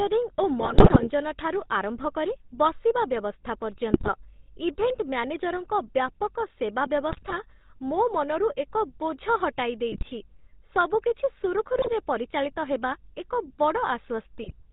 ଓ ମନୋରଞ୍ଜନ ଠାରୁ ଆରମ୍ଭ କରି ବସିବା ବ୍ୟବସ୍ଥା ପର୍ଯ୍ୟନ୍ତ, ଇଭେଣ୍ଟ ମ୍ୟାନେଜରଙ୍କ ବ୍ୟାପକ ସେବା ବ୍ୟବସ୍ଥା, ମୋ ମନରୁ ଏକ ବୋଝ ହଟାଇ ଦେଇଛି, ସବୁକିଛି ସୁରୁଖୁରୁରେ ପରିଚାଳିତ ହେବା ଏକ ବଡ଼ ଆଶ୍ୱସ୍ତି!